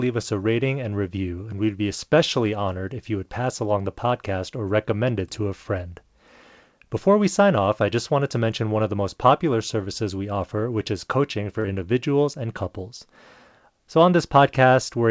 leave us a rating and review, and we'd be especially honored if you would pass along the podcast or recommend it to a friend. Before we sign off, I just wanted to mention one of the most popular services we offer, which is coaching for individuals and couples. So, on this podcast, we're